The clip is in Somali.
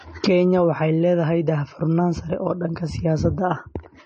Kenya waxay leedahay daah-furnaan sare oo dhanka siyaasadda ah.